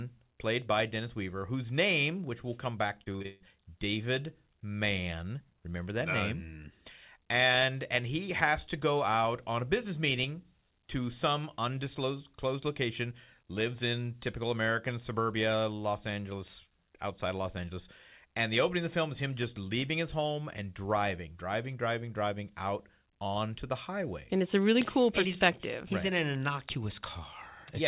played by Dennis Weaver, whose name, which we'll come back to, is David Mann. Remember that None. name. And and he has to go out on a business meeting to some undisclosed location. Lives in typical American suburbia, Los Angeles, outside of Los Angeles. And the opening of the film is him just leaving his home and driving, driving, driving, driving out onto the highway. And it's a really cool perspective. He's, he's right. in an innocuous car. It's yeah,